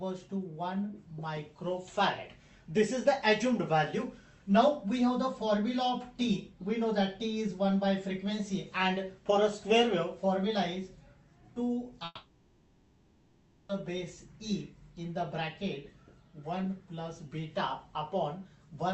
equals to 1 microfarad. This is the assumed value. Now we have the formula of T. We know that T is 1 by frequency and for a square wave formula is 2RC the base E in the bracket 1 plus beta upon 1